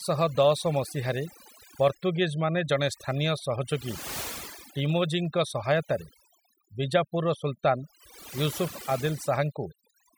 ପନ୍ଦରଶହଦଶ ମସିହାରେ ପର୍ତ୍ତୁଗୀଜମାନେ ଜଣେ ସ୍ଥାନୀୟ ସହଯୋଗୀ ଟିମୋଜିଙ୍କ ସହାୟତାରେ ବିଜାପୁରର ସୁଲ୍‌ତାନ୍ ୟୁସୁଫ୍ ଆଦିଲ୍ ଶାହାଙ୍କୁ